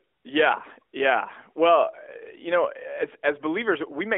Yeah, yeah. Well, you know, as as believers, we make